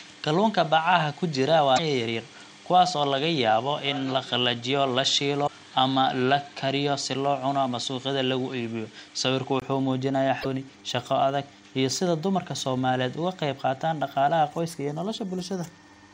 Kalluunka bacaha ku jira waa yar yar, kuwaas oo laga yaabo in la qalajiyo, la shiilo, ama la kariyo si loo cuno ama suuqyada loogu iibiyo. Sawirku wuxuu muujinayaa xasillooni, shaqo adag, iyo sida dumarka Soomaaliyeed uga qeyb qaataan dhaqaalaha qoyska iyo nolosha bulshada.